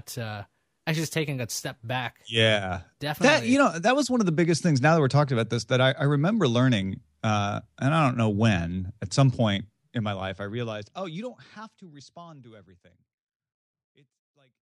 uh, actually just taking a step back. Yeah, definitely. That you know that was one of the biggest things. Now that we're talking about this, that I, I remember learning, uh, and I don't know when. At some point in my life, I realized, oh, you don't have to respond to everything. It's like